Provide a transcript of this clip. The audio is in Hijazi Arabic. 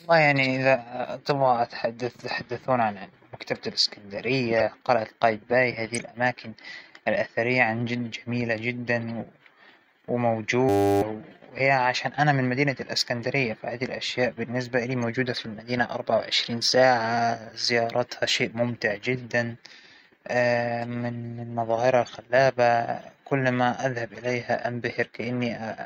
والسكينة إلوا تشعر فيها بمجرد دخولك ال- الحرم المكى، الله يكتبها